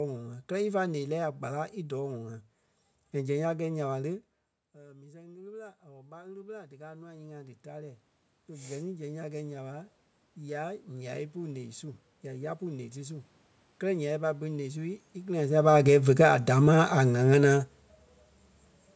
ŋɔŋ ŋa. Kɛ́lɛ ífa ǹɛɣii lɛ́ɛ a gbala í dɔɔ ŋɔŋ-ŋa. And zɛŋ ya gɛi nya ɓa le, mii sɛŋ ɣili ɓela or ɓá ɣili ɓela díkaa a nûa nyiŋi dí táre. So gɛ ni zɛŋ ya gɛi nya ɓa, ya ǹyai pú ǹeɣii su. Ya yá pú ǹeɣii ti su. Kɛ́lɛ ǹyâi ya pâi bui ǹeɣii su íkili-ŋa sia ɓa a gɛɛ vé kɛ̀ a damaa a ŋa ŋánaa.